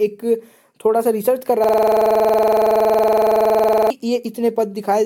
एक थोड़ा सा रिसर्च कर रहा भी ये इतने पद दिखाए